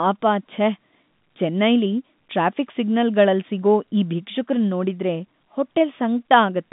ಪಾಪ ಛೇ.. ಚೆನ್ನೈಲಿ ಟ್ರಾಫಿಕ್‌ ಸಿಗ್ನಲ್‌ಗಳಲ್ ಸಿಗೋ ಈ ಭಿಕ್ಷುಕ್ರನ್ ನೋಡಿದ್ರೇ ಹೊಟ್ಟೆಲ್‌ ಸಂಕ್ಟ ಆಗತ್ತೆ.